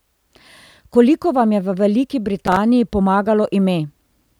Koliko vam je v Veliki Britaniji pomagalo ime?